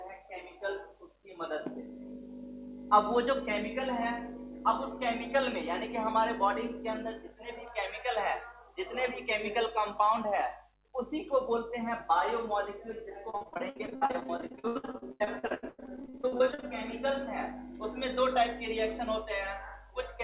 है केमिकल्स उसकी मदद से अब वो जो केमिकल है अब उस केमिकल में यानी कि हमारे बॉडी के अंदर जितने भी केमिकल है जितने भी केमिकल कंपाउंड है उसी को बोलते हैं बायोमोलिक्यूल जिसको हम पढ़ेंगे बायोमोलिक्यूल चैप्टर तो वो जो केमिकल्स हैं उसमें दो टाइप के रिएक्शन होते हैं कुछ